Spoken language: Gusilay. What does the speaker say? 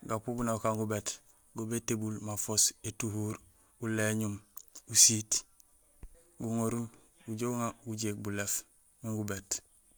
Gupu miin inja gukaan gubéét, go bétébul mafoos: étuhur, usiit, guléñun, guŋorul gujoow guŋar gujéék bulééf min gubéét.